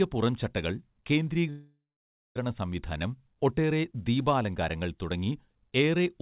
പുറംചട്ടകൾ കേന്ദ്രീകൃത സംവിധാനം ഒട്ടേറെ ദീപാലങ്കാരങ്ങൾ തുടങ്ങി ഏറെ